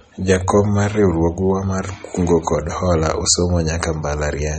jakom mar riwruogwa mar kungo kod hola osomo nyaka mbalariany